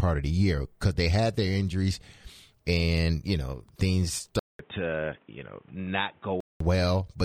part of the year because they had their injuries and you know things started to you know not go as well but